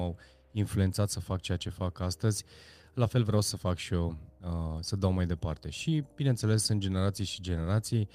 m-au influențat să fac ceea ce fac astăzi, uh, la fel vreau să fac și eu, uh, să dau mai departe. Și, bineînțeles, sunt generații și generații,